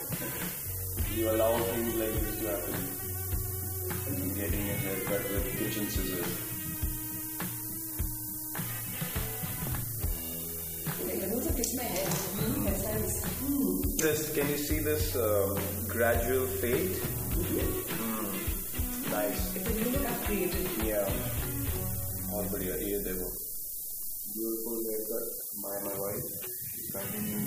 You allow things like This, can you see this um, gradual fade? Mm-hmm. Mm, nice. It's a new look I've created. Yeah. और बढ़िया ये देखो beautiful haircut by my wife. She's continuing